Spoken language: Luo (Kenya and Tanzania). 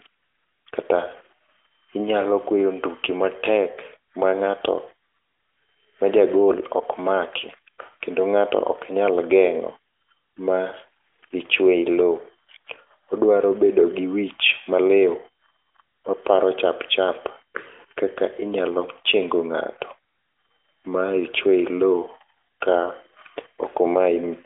kata inyalogoyo nduki matek ma ng'ato ma ja goal okmaki kendo ng'ato oknyal geng'o ma ichwe ilo, odwaro bedo gi wich maliw maparo chapchap kaka inyalochengo ng'ato ma ichwe iloo ma okomayi